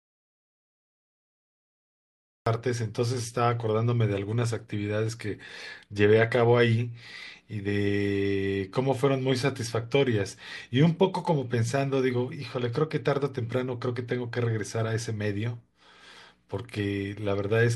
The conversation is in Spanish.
artes. Entonces estaba acordándome de algunas actividades que llevé a cabo ahí y de cómo fueron muy satisfactorias. Y un poco como pensando, digo, híjole, creo que tarde o temprano, creo que tengo que regresar a ese medio porque la verdad es